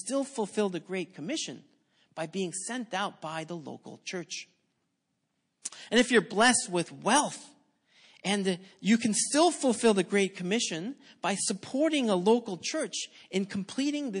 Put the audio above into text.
still fulfill the Great Commission by being sent out by the local church. And if you're blessed with wealth, and you can still fulfill the Great Commission by supporting a local church in completing this